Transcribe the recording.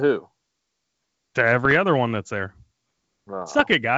who? To every other one that's there. Oh. Suck it, guys.